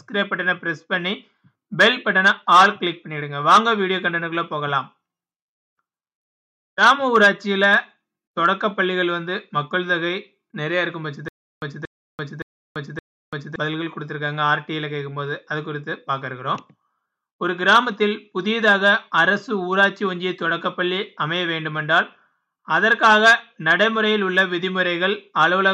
subscribe பட்டனை press பண்ணி bell பட்டனை ஆல் கிளிக் பண்ணிவிடுங்க வாங்க வீடியோ கண்டனுக்குள்ள போகலாம் கிராம ஊராட்சியில் தொடக்க பள்ளிகள் வந்து மக்கள் தொகை நிறைய இருக்கும் பட்சத்தில் பதில்கள் கொடுத்துருக்காங்க ஆர்டிஐயில் கேட்கும்போது அது குறித்து பார்க்க இருக்கிறோம் ஒரு கிராமத்தில் புதியதாக அரசு ஊராட்சி ஒன்றிய தொடக்கப்பள்ளி அமைய வேண்டுமென்றால் அதற்காக நடைமுறையில் உள்ள விதிமுறைகள் அலுவலக